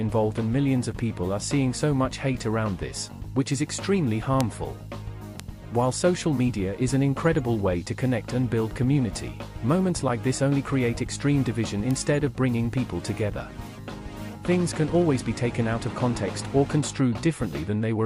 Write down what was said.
involved, and millions of people are seeing so much hate around this, which is extremely harmful. While social media is an incredible way to connect and build community, moments like this only create extreme division instead of bringing people together. Things can always be taken out of context or construed differently than they were